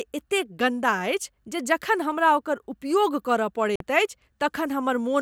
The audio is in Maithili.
एतेक गन्दा अछि जे जखन हमरा ओकर उपयोग करय पड़ैत अछि तखन हमर मन